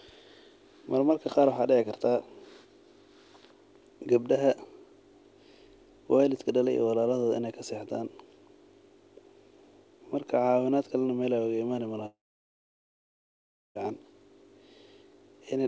Marmarka qar waxaa dici kartah, gebdaha walidka dale iyo walaladodha in ay kasexdhan, marka cawinad kale na mel ay oga imani malaha, fican in